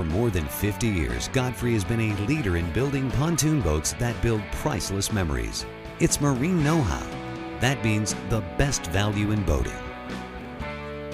more than 50 years, Godfrey has been a leader in building pontoon boats that build priceless memories. It's marine know-how. That means the best value in boating.